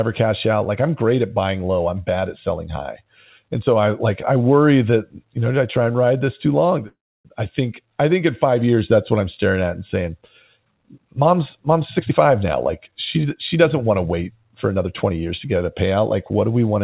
never cash out, like I'm great at buying low, I'm bad at selling high. And so I like I worry that, you know, did I try and ride this too long? I think I think in 5 years that's what I'm staring at and saying, "Mom's mom's 65 now. Like she she doesn't want to wait for another 20 years to get a payout. Like what do we want